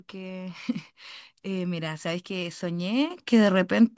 porque, eh, mira, sabes que soñé que de repente